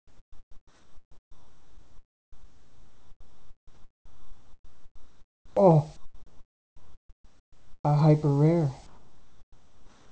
Oh, a hyper rare.